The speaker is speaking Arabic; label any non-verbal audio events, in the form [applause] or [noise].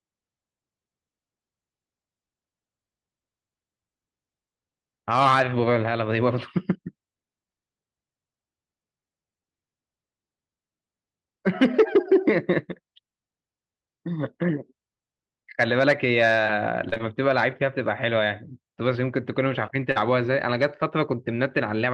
اه عارف بقول الهلا دي برضه [laughs] خلي بالك هي لما بتبقى لعيب فيها بتبقى حلوه يعني انتوا بس يمكن تكونوا مش عارفين تلعبوها ازاي انا جت فتره كنت منتن على اللعبه